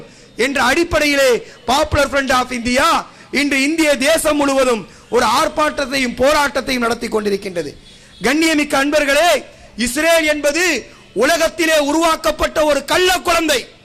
என்ற அடிப்படையிலே popular front of India இன்று இந்திய தேசம் முழுவதும் ஒரு ஆர்ப்பாட்டத்தையும் போராட்டத்தையும் நடத்தி கொண்டிருக்கின்றது கண்ணியமிக்க அன்பர்களே இஸ்ரேல் என்பது உலகத்திலே உருவாக்கப்பட்ட ஒரு கள்ள குழந்தை